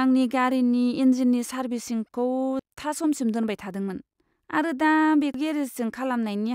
आंनि गारिनि इन्जिननि सार्भिसिंखौ जोबथा समसिम दोनबाय थादोंमोन, आरो दा बेखौ गेरेजजों खालामनायनि